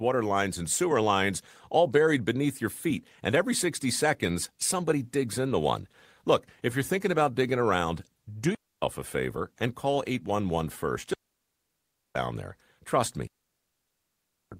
water lines, and sewer lines, all buried beneath your feet, and every 60 seconds, somebody digs into one. Look, if you're thinking about digging around, do yourself a favor and call 811 first just down there. Trust me, hard